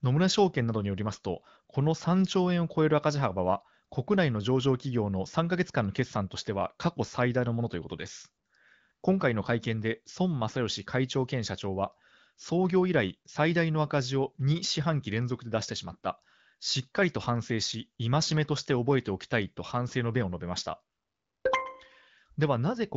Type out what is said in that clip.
野村証券などによりますと、この3兆円を超える赤字幅は、国内の上場企業の3ヶ月間の決算としては過去最大のものということです。今回の会見で孫正義会長兼社長は、創業以来最大の赤字を2四半期連続で出してしまった。しっかりと反省し、戒めとして覚えておきたいと反省の弁を述べました。ではなぜこ